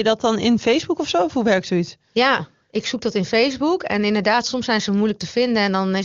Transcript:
dat dan in Facebook of zo? Of hoe werkt zoiets? Ja, ik zoek dat in Facebook en inderdaad, soms zijn ze moeilijk te vinden. En dan is